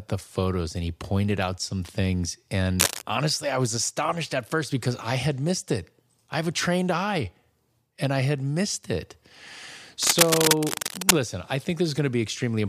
the photos and he pointed out some things. And honestly, I was astonished at first because I had missed it. I have a trained eye and I had missed it. So, listen, I think this is going to be extremely